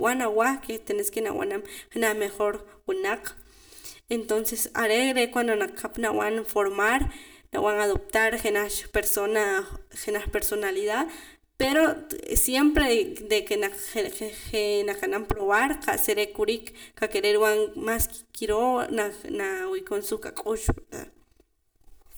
awah ke tenés ke nab'anam janaj mejor wunaq entonces are' cuando naqap nab'an formar nab'an adoptar jenaj cha persona jenaj personalidad pero siempre de ke naq je' je' naqa'nam probar qa'sa re' kurik ka'keh re' rib'an mas kiroo na nawii'koon suq ak'ux va